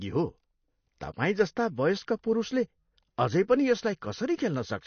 हो। तपाईँजस्ता वयस्क पुरुषले अझै पनि यसलाई कसरी खेल्न